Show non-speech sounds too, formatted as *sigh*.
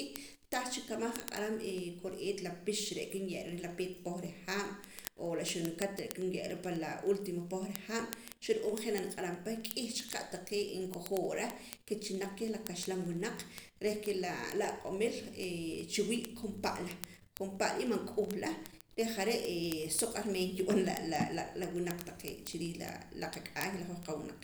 q'iij tah cha kamaj nqaq'aram *hesitation* kore'eet la pix re'ka nye'ra la peet poh reh haab' o la xunakat re'ka nye'ra pan ultimo poh reh haab' xaru'uum je' naniq'aram pa k'ih cha qa' taqee' nkojoora ke chilnaq keh la kaxlam winaq reh ke la aq'omil chiwii' jumpa'la jumpa'la y man k'uhla reh jare' suq ar meeya nkib'an la winaq taqee' chiriij la qak'aay la hoj qawinaqel